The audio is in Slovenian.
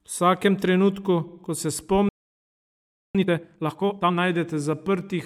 V vsakem trenutku, ko se spomnite, lahko tam najdete zaprtih